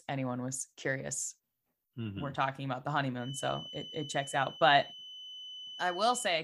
anyone was curious, mm-hmm. we're talking about the honeymoon, so it, it checks out. But I will say,